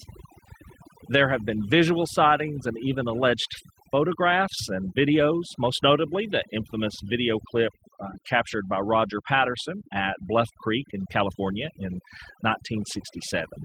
There have been visual sightings and even alleged photographs and videos, most notably the infamous video clip uh, captured by Roger Patterson at Bluff Creek in California in 1967.